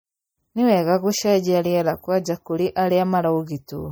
nĩ wega gũcenjia rĩera kwanja kũrĩ aria maraũgitĩtwo.